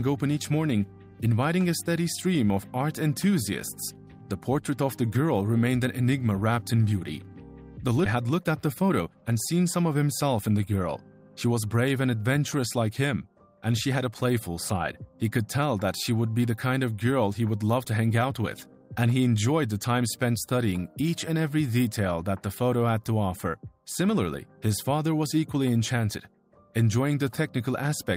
open each morning, inviting a steady stream of art enthusiasts, the portrait of the girl remained an enigma wrapped in beauty. The little had looked at the photo and seen some of himself in the girl. She was brave and adventurous like him, and she had a playful side. He could tell that she would be the kind of girl he would love to hang out with, and he enjoyed the time spent studying each and every detail that the photo had to offer. Similarly, his father was equally enchanted enjoying the technical aspects